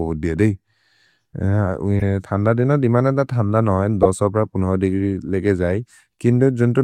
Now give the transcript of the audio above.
बहुदिअ देहि। थन्द दिनत्, दिमन त थन्द नहैन्, देग्री लेके जै। केन्तो जन्तो